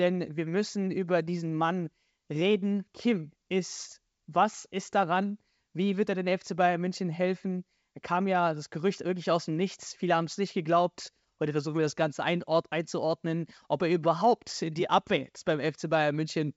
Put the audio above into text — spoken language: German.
denn wir müssen über diesen Mann reden. Kim ist, was ist daran? Wie wird er den FC Bayern München helfen? Er kam ja das Gerücht wirklich aus dem Nichts. Viele haben es nicht geglaubt. Heute versuchen wir das Ganze ein Ort einzuordnen, ob er überhaupt in die Abwehr jetzt beim FC Bayern München